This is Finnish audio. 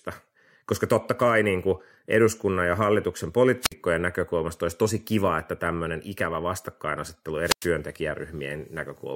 Koska totta kai niin kuin eduskunnan ja hallituksen poliittikkojen näkökulmasta olisi tosi kiva, että tämmöinen ikävä vastakkainasettelu eri työntekijäryhmien näkökulmasta